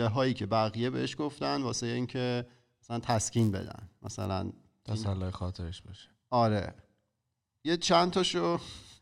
هایی که بقیه بهش گفتن واسه اینکه مثلا تسکین بدن مثلا تسلای خاطرش باشه آره یه چند تاشو